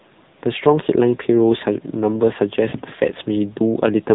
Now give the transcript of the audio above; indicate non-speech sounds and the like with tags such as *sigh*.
the strong headline payrolls *unintelligible* numbers suggest the fed may do A little